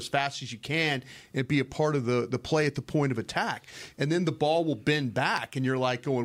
as fast as you can and be a part of the, the play at the point of attack. And then the ball will bend back, and you're like going,